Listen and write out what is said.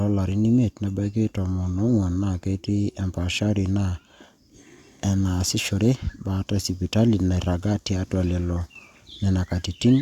loolarin imiet nebaiki tomon oong'wan naa kiti empaashari enaa enaasishore baata esipitali nairagi tiatwa lelo nena katitin